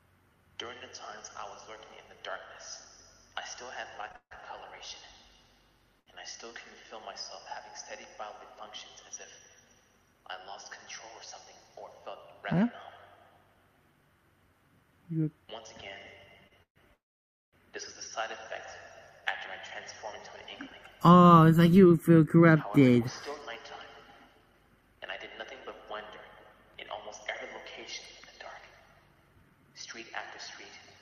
During the times I was lurking in the darkness, I still had lack of coloration, and I still couldn't feel myself having steady bodily functions as if I lost control or something, or felt rather huh? numb. You... Once again, this was the side effect after I transformed into an inkling. Oh, it's like you feel corrupted. However,